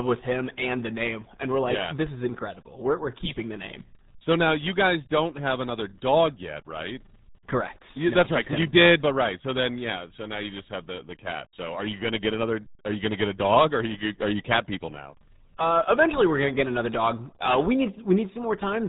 with him and the name, and we're like, Yeah. this is incredible. We're we're keeping the name. So now you guys don't have another dog yet, right? Correct. You, No, that's right, because you did, but right. So then, yeah. So now you just have the the cat. So are you gonna get another? Are you gonna get a dog? Or are you are you cat people now? Uh, eventually, we're gonna get another dog. Ah. Uh, we need we need some more time,